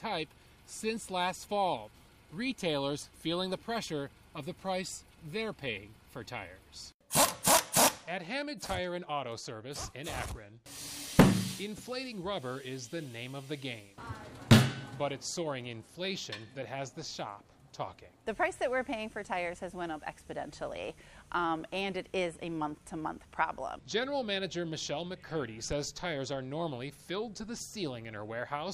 type since last fall. Retailers feeling the pressure of the price they're paying for tires. At Hammond Tire and Auto Service in Akron, inflating rubber is the name of the game. But it's soaring inflation that has the shop talking. The price that we're paying for tires has went up exponentially, um, and it is a month-to-month -month problem. General Manager Michelle McCurdy says tires are normally filled to the ceiling in her warehouse,